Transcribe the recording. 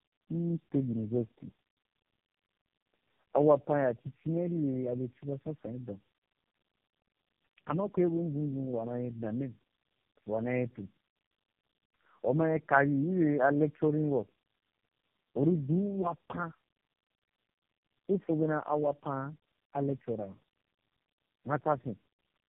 gi state university, a wapan ya ci ci na gi be becu wa sansan gi don akwai bun dʒun dʒun wa na’i demem wa na yi tum u ma yi ka gi bye lecturing work uri duh’u wapan gi fin bye wa bye dan a wapan wa ga a lecture ba, na tsa fín